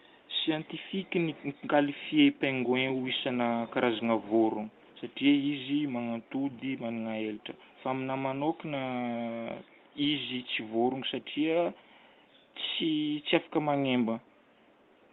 Siantifika ny mi-qualifier ny pengouin ho isana- karazagna vorogno satria izy manatody, magnana elatra. Fa aminahy manokagna izy tsy vorogno satria tsy, tsy afaka magnemba.